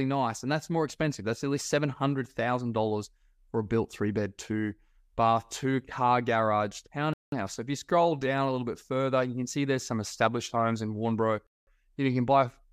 nice, and that's more expensive. That's at least seven hundred thousand dollars for a built three bed, two bath, two car garage townhouse. So if you scroll down a little bit further, you can see there's some established homes in Warnbro. You, you can buy a